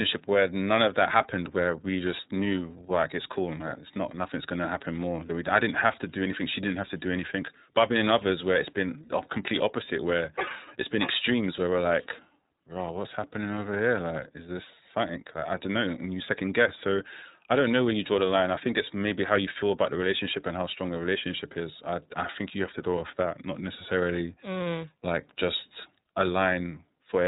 relationship where none of that happened. Where we just knew like it's cool. it's not nothing's going to happen more. I didn't have to do anything. She didn't have to do anything. But I've been in others where it's been a complete opposite. Where it's been extremes. Where we're like raw, what's happening over here? Like, is this something? Like, I don't know. And you second guess. So I don't know where you draw the line. I think it's maybe how you feel about the relationship and how strong the relationship is. I, I think you have to go off that, not necessarily mm. like just a line for